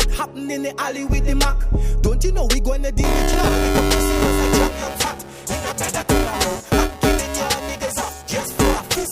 happened in the alley with the Mac. Don't you know we gonna deal with y'all like a pussy who's like Chow Yun-fat? In a better tomorrow, I'm killing your niggas off just for a fistful